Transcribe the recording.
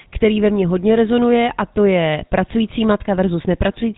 který ve mně hodně rezonuje a to je pracující matka versus nepracující